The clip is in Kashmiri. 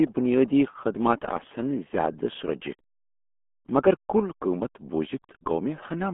بنیٲدی خدمات آسن زیادٕ سرۄجہ ، مگر کُل قیمت بوزِتھ گوٚ مےٚ ہنا